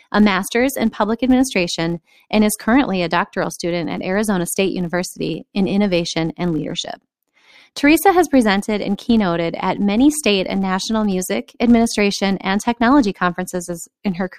a master's in public administration, and is currently a doctoral student at Arizona State University in innovation and leadership. Teresa has presented and keynoted at many state and national music, administration, and technology conferences in her